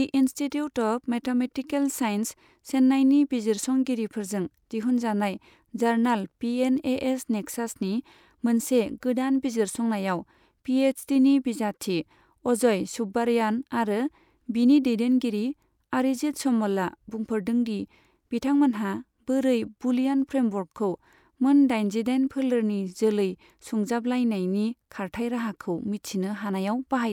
institute of mathematical sciences, चेन्नाइनि बिजिरसंगिरिफोरजों दिहुनजानाय जार्नाल पिएनएएस नेक्सासनि मोनसे गोदान बिजिरसंनायाव पिएइचडिनि बिजाथि अजय सुब्बारयान आरो बिनि दैदेनगिरि आरिजित समलआ बुंफोरदोंदि बिथांमोनहा बोरै बुलियान फ्रेमवर्कखौ मोन दाइनजिदाइन फोलेरनि जोलै सुंजाबलायनायनि खारथाय राहाखौ मिथिनो हानायाव